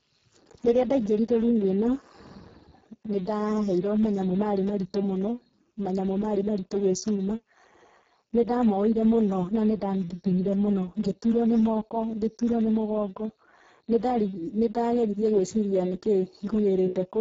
Rĩrĩa ndaingĩrire rumu ĩno, nĩndaheirwo manyamũ maarĩ maritũ mũno manyamũ maarĩ maritũ gwĩcuma, nĩ ndamoire mũno na ndandithinirĩ mũno, ngĩtuũrwo nĩ moko, ngĩtuũrwo nĩ mũgongo, nĩ ndageririe gwĩciria nĩkĩ ngũgĩrete